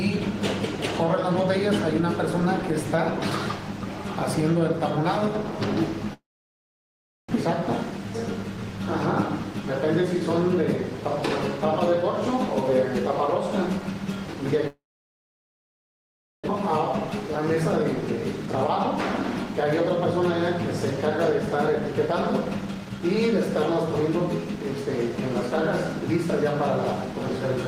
corren las botellas. Hay una persona que está haciendo el taponado. exacto. Ajá depende si son de tapa de corcho o de tapa rosca. Y de a la mesa de, trabajo, que hay otra persona allá que se encarga de estar etiquetando y de estarlas poniendo este, en las cargas listas ya para la comercialización.